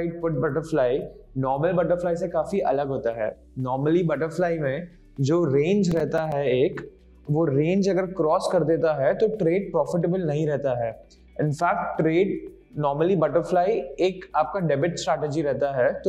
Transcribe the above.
put butterfly normal butterfly से काफ़ी अलग होता है नॉर्मली बटरफ्लाई में जो रेंज रहता है एक वो रेंज अगर क्रॉस कर देता है तो ट्रेड प्रॉफिटेबल नहीं रहता है इनफैक्ट ट्रेड नॉर्मली बटरफ्लाई एक आपका डेबिट स्ट्रैटेजी रहता है